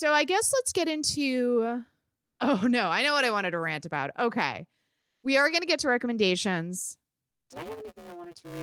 so I guess let's get into. Oh no, I know what I wanted to rant about. Okay, we are going to get to recommendations. Did I have anything I wanted to read?